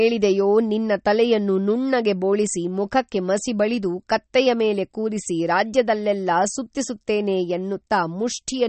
ಹೇಳಿದೆಯೋ ನಿನ್ನ ತಲೆಯನ್ನು ನುಣ್ಣಗೆ ಬೋಳಿಸಿ ಮುಖಕ್ಕೆ ಮಸಿ ಬಳಿದು ಕತ್ತೆಯ ಮೇಲೆ ಕೂರಿಸಿ ರಾಜ್ಯದಲ್ಲೆಲ್ಲಾ ಸುತ್ತಿಸುತ್ತೇನೆ ಎನ್ನುತ್ತಾ ಮುಷ್ಟಿಯನ್ನು